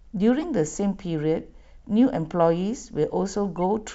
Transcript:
during the same period new employees will also go through